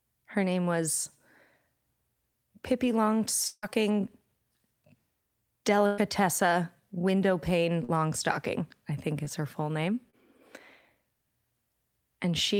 Her name was Pippi Longstocking Delicatessa Windowpane Longstocking, I think is her full name. And